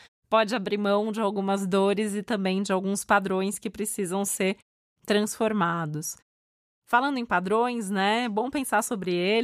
pode abrir mão de algumas dores e também de alguns padrões que precisam ser transformados. Falando em padrões, né? É bom pensar sobre eles.